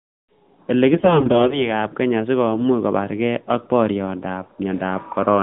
Ele kisomsoito bik ab kenya sikomuch kobarge ak borietan miondab corona.